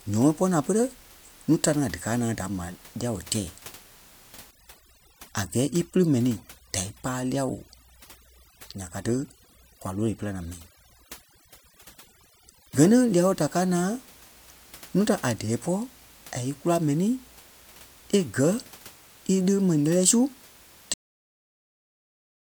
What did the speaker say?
nyɔmɔɔ pɔ́ naa pere núu da ní ŋai dí káa naa da maa lia-wooi tɛɛ, a gɛɛ ípili mɛ̀nii da íbaa lia-woo. Nya ká tí kwa lónoi é pîlaŋ la ma. Gɛ́ ni lia-wóo da káa naa nuu da a dɛ́ɛ ípɔ a íkula mɛ̀nii e gɛ̀ ílii mɛnii lɛ́lɛɛ su